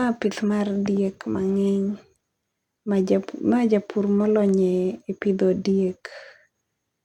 pith mar diek mang'eny. Ma japur, ma japur molony e pidho diek,